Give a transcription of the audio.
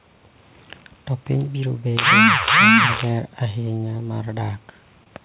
To piny biro bedo kama ber ahinya mar dak.